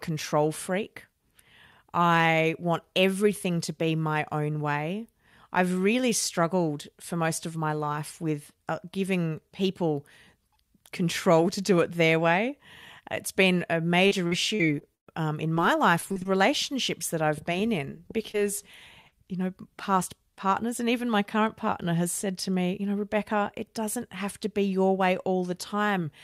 control freak. I want everything to be my own way. I've really struggled for most of my life with uh, giving people control to do it their way. It's been a major issue um, in my life with relationships that I've been in because, you know, past partners and even my current partner has said to me, you know, Rebecca, it doesn't have to be your way all the time.